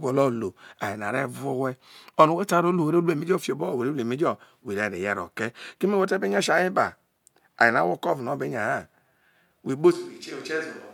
gwolo ru aye na ọ re vuọ ow hẹ onọ whẹ ta ro ru ro ru emejo fi obọho who re ru emejo re yẹ ro ke̱i keme whọ te̱ be nya si aye ba aye ra owo oko ovo nọ ọ be nya ha whe kpozi okieze uwo o̱ be